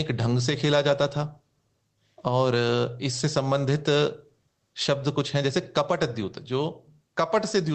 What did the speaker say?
ढंग से खेला जाता था और इससे संबंधित शब्द कुछ हैं जैसे कपट द्यूत जो कपट से द्यूत